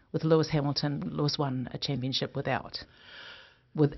with Lewis Hamilton, Lewis won a championship without